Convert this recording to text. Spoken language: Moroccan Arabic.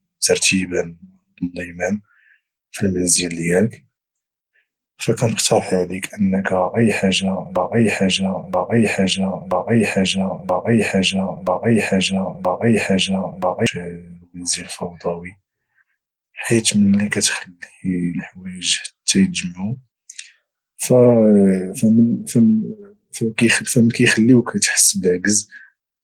ترتيبا وتنظيما في المنزل ديالك فكنقتارح عليك انك اي حاجة المنزل فوضوي حيت ملي كتخلي الحوايج حتى يدجمعو فمن كيخليوك تحس بالعكز